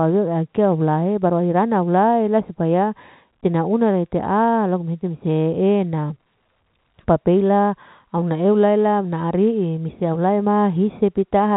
keu awlahe baru aurana lahe, la supaya tene una rete'a, mehete mese e'ena, papela auna euleala una ari'i hise aulae ma hise pi taha